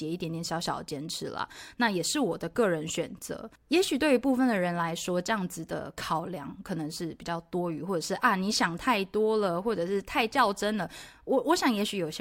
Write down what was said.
己一点点小小的坚持啦，那也是我的个人选择。也许对于部分的人来说，这样子的考量可能是比较多余，或者是啊你想太多了，或者是太较真了。我我想，也许有些